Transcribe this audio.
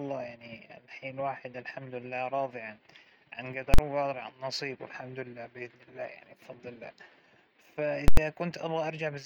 أرجع لحقب كثير جدا وأتجول فى التاريخ،